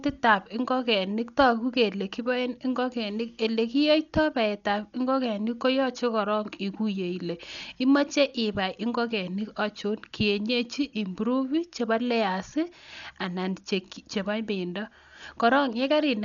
netitab ingogeniik, toguu kele kiboishien ingokenik, ole kiyoitoi bayetab ingigenik koyochee korong ikuyee Ile imoche ibai ingogenik achon, kienyechi, improved anan ko chebo layers anan ko chebobendoo. Korong yekeinai